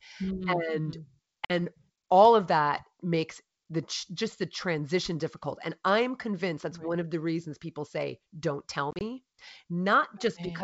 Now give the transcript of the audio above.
Mm-hmm. And and all of that makes the just the transition difficult and i'm convinced that's right. one of the reasons people say don't tell me not just because